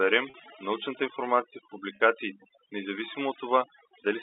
разберем научната информация в публикациите, независимо от това дали